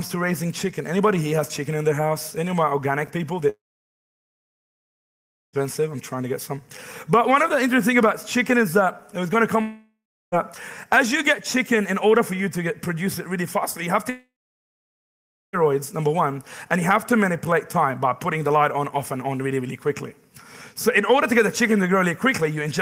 to raising chicken, anybody here has chicken in their house? Any of my organic people, they expensive, I'm trying to get some. But one of the interesting things about chicken is that, it was gonna come that as you get chicken, in order for you to get, produce it really fastly, you have to steroids, number one, and you have to manipulate time by putting the light on, off, and on really, really quickly. So in order to get the chicken to grow really quickly, you inject